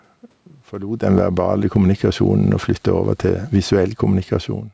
Forlot den verbale kommunikasjonen og flytta over til visuell kommunikasjon.